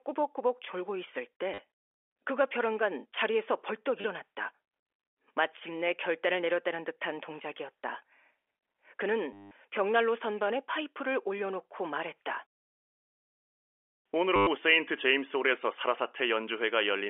꾸벅꾸벅 졸고 있을 때 그가 벼랑간 자리에서 벌떡 일어났다. 마침내 결단을 내렸다는 듯한 동작이었다. 그는 벽난로 선반에 파이프를 올려놓고 말했다. 오늘 오후 세인트 제임스 홀에서 사라사태 연주회가